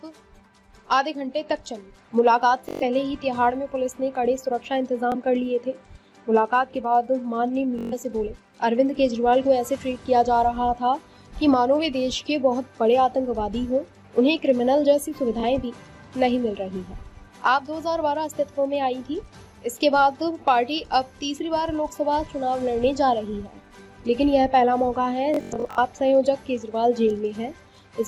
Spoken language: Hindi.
आधे घंटे तक चली मुलाकात से पहले ही तिहाड़ में पुलिस ने कड़े सुरक्षा इंतजाम कर लिए थे मुलाकात के बाद मान ने मीडिया से बोले अरविंद केजरीवाल को ऐसे ट्रीट किया जा रहा था कि मानो वे देश के बहुत बड़े आतंकवादी हों उन्हें क्रिमिनल जैसी सुविधाएं भी नहीं मिल रही हैं आप 2012 अस्तित्व में आई थी इसके बाद पार्टी अब तीसरी बार लोकसभा चुनाव लड़ने जा रही है लेकिन यह पहला मौका है जब आप संयोजक केजरीवाल जेल में हैं इस